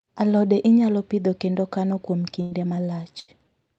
Alode inyalo Pidhoo kendo kano kuom kinde malach